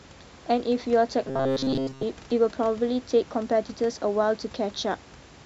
and if your technology is deep it will probably take competitors a while to catch up